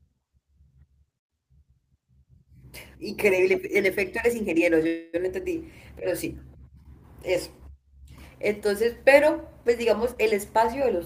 Increíble, en efecto eres ingeniero, yo no entendí, pero sí, eso. Entonces, pero, pues digamos, el espacio del